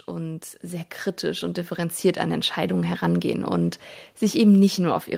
und sehr kritisch und differenziert an Entscheidungen herangehen und sich eben nicht nur auf ihre